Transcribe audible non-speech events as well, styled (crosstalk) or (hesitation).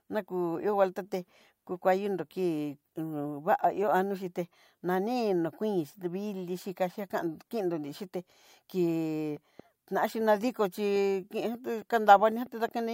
aki'o ihó nguartaté, kukayundó kii uu va ihó (hesitation) 'o yité, naninó kuin no vili xhikandó kindó ni chuté kii naxhi nadikó chí kenxhí kandaña tá